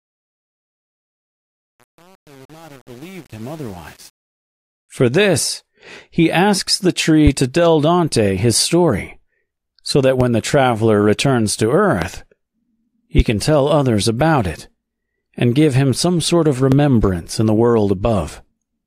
but tells the tree that Dante would not have believed him otherwise. For this, he asks the tree to tell Dante his story, so that when the traveler returns to earth, he can tell others about it and give him some sort of remembrance in the world above.